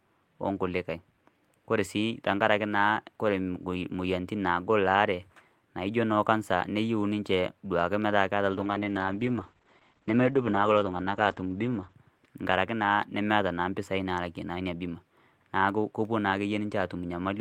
o nkulikai. Kore sii tenkaraki naa kore moy moyiaritin naagol laare naijo noo kansa niyiu ninje duake metaa keeta oltung'ani naa bima, nemedup naa kulo tung'anak aatum bima nkaraki naa nemeeta naa mpisai naalakie naa ina bima. Neeku kopou naa akeyie naa ninje aatum nyamali